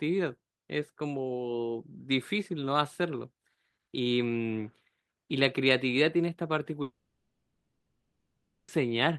creatividad. Es como difícil no hacerlo. Y, mm, y la creatividad tiene esta particularidad enseñar,